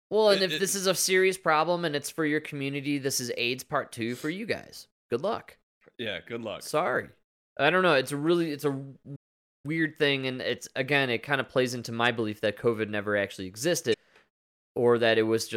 well, and it, if it, this is a serious problem and it's for your community, this is AIDS part two for you guys. Good luck. Yeah, good luck. Sorry. I don't know. It's a really it's a weird thing, and it's again, it kind of plays into my belief that COVID never actually existed, or that it was just